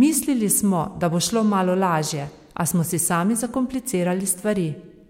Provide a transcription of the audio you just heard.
Mislili smo, da bo šlo malo lažje, a smo si sami zakomplicirali stvari.